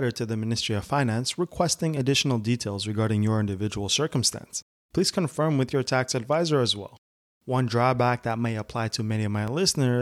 to the Ministry of Finance requesting additional details regarding your individual circumstance. Please confirm with your tax advisor as well. One drawback that may apply to many of my listeners